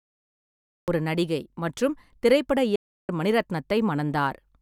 ஒரு நடிகை மற்றும் திரைப்பட மணிரத்னத்தை மணந்தார்.